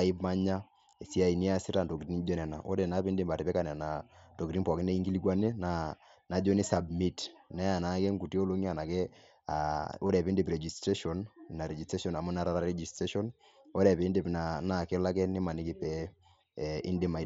imanya, esiai niasita intokitin naijo niana. Wore naa piindip atipika niana tokitin pookin, nikinkilikuani, najo ni submit. Neya naake inkutik oleng' enaake, wore pee iindip registration, inia registration amu ninye naapa registration , wore pee indip naa kelo ake nimaniki pee iindim